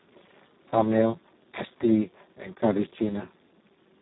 Samir Ashley and